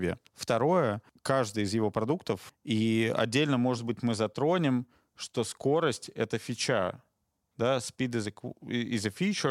себе. Второе, каждый из его продуктов, и отдельно, может быть, мы затронем, что скорость — это фича, да, speed is a, is a feature